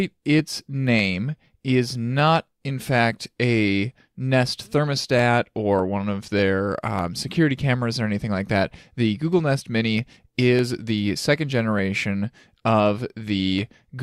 its name, is not in fact a Nest thermostat or one of their um, security cameras or anything like that, the Google Nest Mini is the second generation of the Google